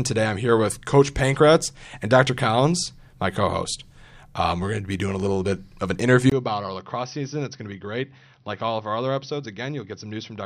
Today I'm here with Coach Pankratz and Dr. Collins, my co host. Um, we're going to be doing a little bit of an interview about our lacrosse season. It's going to be great. Like all of our other episodes, again, you'll get some news from